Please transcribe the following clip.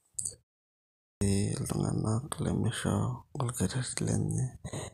sii iltungana lemeisho olkerreti lenye